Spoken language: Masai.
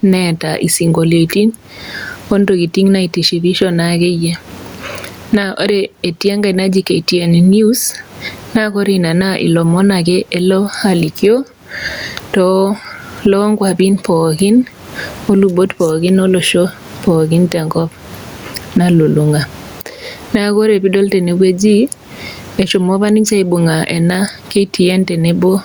neeta isinkolioitin ontokiting naitishipisho naakeyie naa ore etii enkae naji KTN news naa kore ina naa ilomon ake elo alikio too lonkuapin pookin olubot pookin olosho tenkop nalulung'a naa kore piidol tenewueji eshomo apa ninche aibung'a kuna KTN t enebo